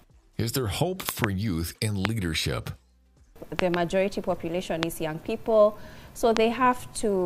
Is there hope for youth in leadership? The majority population is young people, so they have to